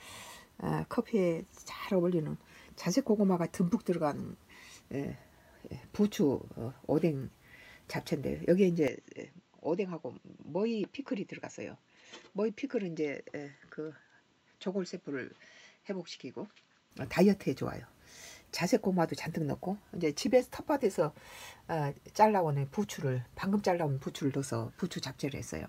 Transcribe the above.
아, 커피에 잘 어울리는 자색 고구마가 듬뿍 들어간 예, 예, 부추, 어, 오뎅 잡채인데 요 여기 에 이제 예, 오뎅하고 머이 피클이 들어갔어요. 머이 피클은 이제 예, 그 조골세포를 회복시키고 어, 다이어트에 좋아요. 자색 고마도 잔뜩 넣고 이제 집에서 텃밭에서 어, 잘라오는 부추를 방금 잘라온 부추를 넣어서 부추 잡채를 했어요.